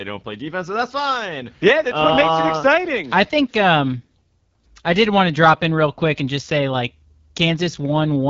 don't play defense. So that's fine. Yeah, that's what makes it uh, exciting. I think um, I did want to drop in real quick and just say like Kansas won